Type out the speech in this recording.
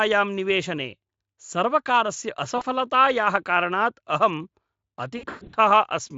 निवेशने सर्वकारस्य असफलतायाः कारणात् अहम् अतिक्रुद्धः अस्मि।